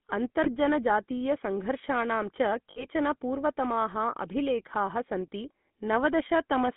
अन्तर्जनजातीय सङ्घर्षाणां च केचन पूर्वतमाः अभिलेखाः सन्ति नवदशतमस्य